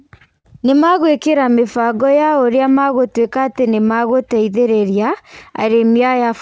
nĩ megwĩkĩra mĩbango ya ũrĩa megũtuĩka atĩ nĩ megũteithĩrĩria arĩmi aya a